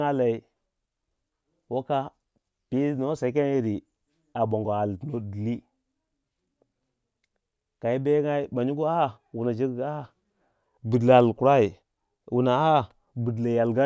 lei waka pi no sekanyiri a bonga all tu no dili kai bengai wuna cegu kin bu dilo all kurai wuna a a bu dilo yalgare,